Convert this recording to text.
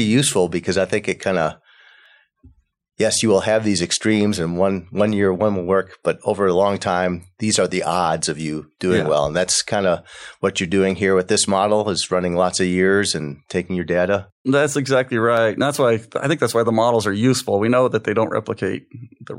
useful because i think it kind of yes, you will have these extremes, and one one year one will work, but over a long time, these are the odds of you doing yeah. well, and that's kind of what you're doing here with this model is running lots of years and taking your data. That's exactly right. And that's why I think that's why the models are useful. We know that they don't replicate the